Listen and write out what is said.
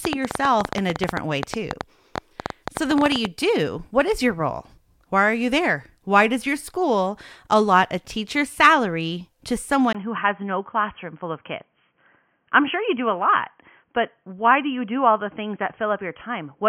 see yourself in a different way too. So then what do you do? What is your role? Why are you there? Why does your school allot a teacher's salary to someone who has no classroom full of kids? I'm sure you do a lot, but why do you do all the things that fill up your time? What